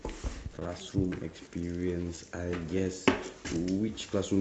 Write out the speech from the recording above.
classroom experience I guess which classroom